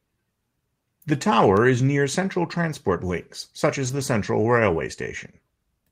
The Tower is near central transport links such as the Central railway station.